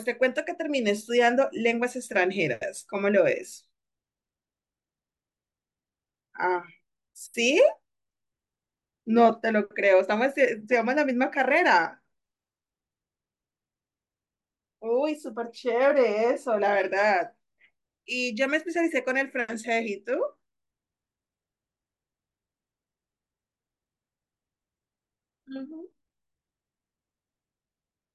te cuento que terminé estudiando lenguas extranjeras. ¿Cómo lo ves? Ah, ¿sí? No te lo creo. Estamos, estudiamos la misma carrera. Uy, súper chévere eso, la verdad. Y yo me especialicé con el francés, ¿y tú? Ujú.